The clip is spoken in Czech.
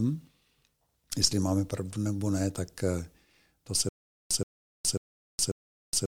Jestli máme pravdu nebo ne, tak eh, to se